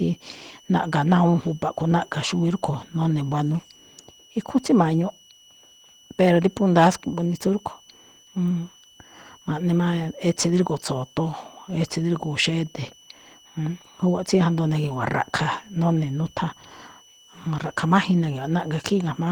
naꞌgaꞌ ná awúun ju̱ba̱ꞌ kho̱ naꞌga̱ xuwi rúꞌkho̱, none̱ buanuu, ikhúún tsíma̱ñuꞌ, pero dí phú ndasko̱ꞌ gunitsu rúꞌkho̱. Ma̱ꞌne má etse drígo̱o̱ tso̱toon, etse drígo̱o̱ xede̱. Júwa̱ꞌ tsí ajndo na̱gi̱wa̱nꞌ ra̱ꞌkha̱ none̱, nuthan, ra̱ꞌkha̱ májen na̱gi̱wa̱nꞌ naꞌga̱ khín ga̱jma̱á